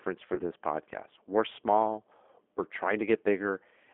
difference for this podcast. We're small, we're trying to get bigger,